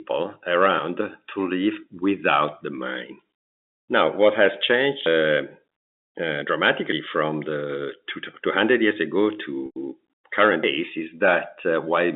people around to live without the mine. Now, what has changed uh, uh, dramatically from the 200 years ago to current days is that uh, while